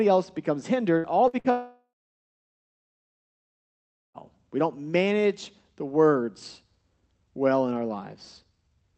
else becomes hindered, all because well. We don't manage the words well in our lives.